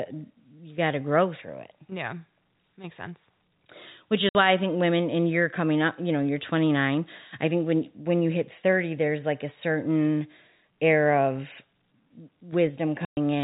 you got to grow through it. Yeah. Makes sense. Which is why I think women, and you're coming up, you know, you're 29. I think when, when you hit 30, there's like a certain air of, wisdom coming in